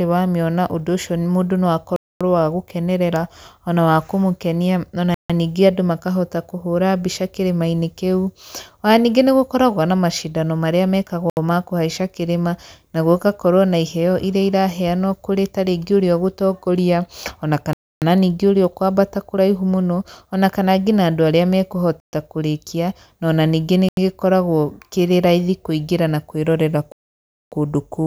wamĩona ũndũ ũcio mũndũ no akorwo wa gũkenerera ona wa kũmũkenia ona ningĩ andũ makahota kũhũra mbica kĩrĩma-inĩ kĩu. Ona ningĩ nĩ gũkoragwo na macindano marĩa mekagwo ma kũhaica kĩrĩma na gũgakorwo na iheo irĩa iraheanwo kũrĩ tarĩngĩ ũrĩa ũgũtongoria ona kana ningĩ ũrĩa ũkwambata kũraihu mũno, ona kana ngina andũ arĩa mekũhota kũrĩkia na ona ningĩ nĩ gĩkoragwo kĩrĩ raithi kũingĩra na kwĩrorera kũndũ kũu.